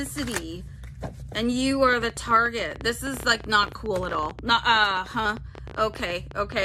toxicity and you are the target. This is like not cool at all. Not, uh, huh? Okay, okay,